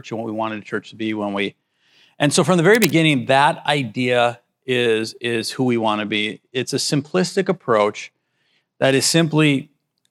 and what we wanted church to be when we. And so from the very beginning, that idea is is who we want to be. It's a simplistic approach that is simply